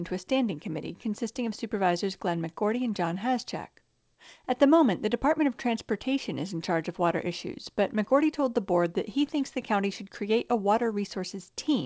into a standing committee consisting of supervisors Glenn McGourty and John Haschak. At the moment, the Department of Transportation is in charge of water issues, but McGourty told the board that he thinks the county should create a water resources team